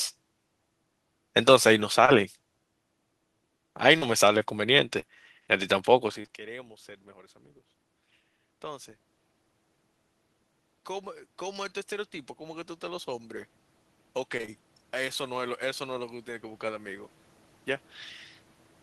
Entonces ahí no sale, ahí no me sale conveniente, y a ti tampoco, si queremos ser mejores amigos. Entonces, ¿cómo, cómo es tu estereotipo? ¿Cómo que tú te los hombres? Ok, eso no es lo, eso no es lo que tú tienes que buscar de amigo. Ya,